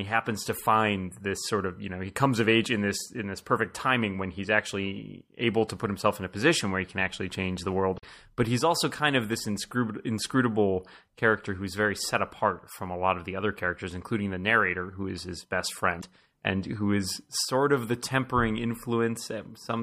he happens to find this sort of you know he comes of age in this in this perfect timing when he's actually able to put himself in a position where he can actually change the world but he's also kind of this inscrut- inscrutable character who's very set apart from a lot of the other characters including the narrator who is his best friend and who is sort of the tempering influence